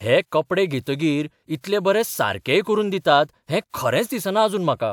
हे कपडे घेतकीर इतले बरे सारकेय करून दितात हें खरेंच दिसना आजून म्हाका.